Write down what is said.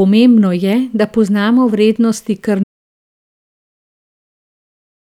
Pomembno je, da poznamo vrednosti krvnega